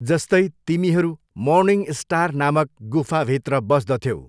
जस्तै, तिमीहरू मर्निङस्टार नामक गुफभित्र बस्दथ्यौ।